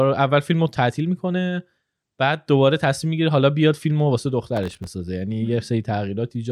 رو اول فیلم رو تعطیل میکنه بعد دوباره تصمیم میگیره حالا بیاد فیلم رو واسه دخترش بسازه یعنی یه سری تغییرات ایجاد